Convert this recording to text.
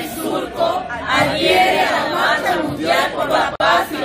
y Surco adhiere a la marcha mundial por la paz y